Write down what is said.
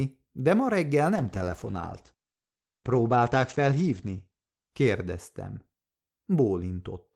de ma reggel nem telefonált. Próbálták felhívni? Kérdeztem. Bólintott.